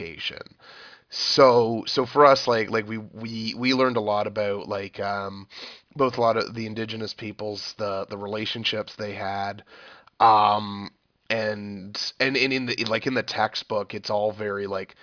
education. So, so for us, like, like we we we learned a lot about like um, both a lot of the indigenous peoples, the the relationships they had, um and and, and in the like in the textbook it's all very like